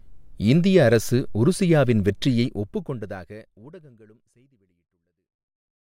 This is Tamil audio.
இந்திய அரசு உருசியாவின் வெற்றியை ஒப்புக் கொண்டதாக ஊடகங்களும் செய்தி வெளியிட்டுள்ளது.